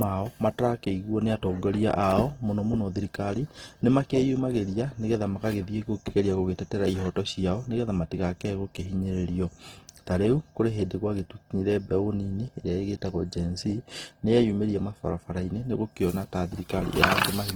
mao matarakĩiguo nĩ atongoria ao, mũnomũno thirikari, nĩ makĩyumagĩria nĩgetha magagĩthiĩ gũkĩgeria gũkĩtetera ihoto ciao nĩgetha matigakĩae gũkĩhinyĩrĩrio. Ta rĩu kũrĩ hĩndĩ mbeũ nini rĩrĩa ĩgĩĩtagwo GENZ, nĩ yeyumĩria mabarabara-inĩ nĩ gũkĩona ta thirikari yao